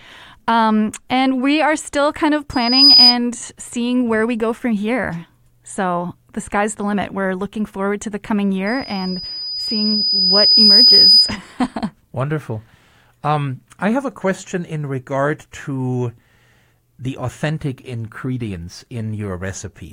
Um, and we are still kind of planning and seeing where we go from here. So the sky's the limit. We're looking forward to the coming year and seeing what emerges. Wonderful. Um, I have a question in regard to the authentic ingredients in your recipes